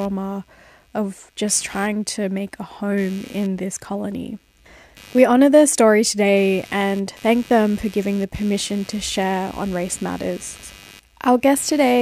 trauma of just trying to make a home in this colony. We honour their story today and thank them for giving the permission to share on race matters. Our guests today